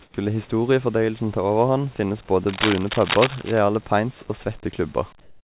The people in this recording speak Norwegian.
Skulle historiefordøyelsen ta overhånd, finnes både brune puber, reale pints og svette klubber.